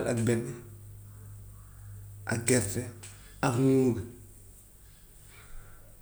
ak bene ak gerte ak